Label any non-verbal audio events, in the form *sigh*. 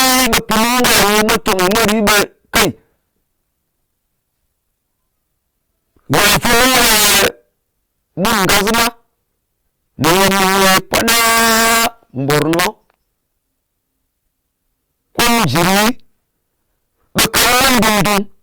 ɓe punu mwa ye mwa tong nyli mwa ɗi ɓe, kei, wè funu ka, *hesitation* mun ngas mwa ne yē mu we pwanaa, mbòrno ko mu jɨ ɗi, ɓe kàng mun dung dung.